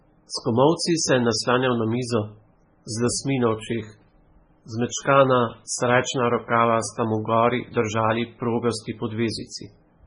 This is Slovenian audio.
S komolci se je naslanjal na mizo, z lasmi na očeh, zmečkana srajčna rokava sta mu gori držali progasti podvezici.